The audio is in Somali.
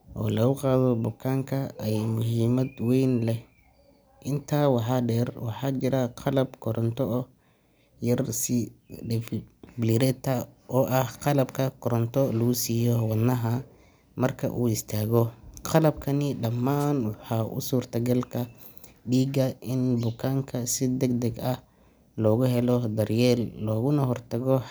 laguqadho bukaanka ay muhiimad weyn leh. Intaa waxaa deer waxaa jira qalab koronto oo yar si difibrilator oo ah qalabka koronto lagusiiyo wadnahauu istaago. Qalablkani damaan waxaa usutagalka diiga in bukaanka sidagdag ah looguhelo daryeel looguna hortago